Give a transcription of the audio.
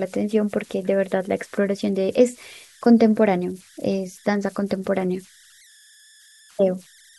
atención porque de verdad la exploración de es contemporáneo, es danza contemporánea creo.